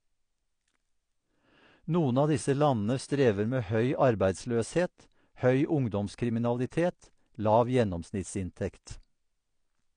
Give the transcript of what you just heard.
Noen av disse landene strever med høy arbeidsløshet, høy ungdomskriminalitet, lav gjennomsnittsinntekt.